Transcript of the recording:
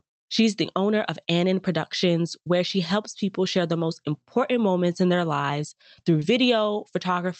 She's the owner of Annan Productions, where she helps people share the most important moments in their lives through video, photography,